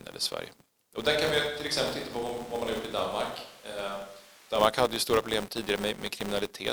i Sverige. Och där kan vi till exempel titta på vad, man har gjort i Danmark. Eh, Danmark hade ju stora problem tidigare med, med kriminalitet.